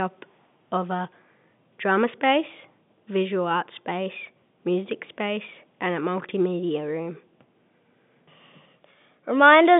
up of a drama space, visual art space, music space, and a multimedia room. Reminders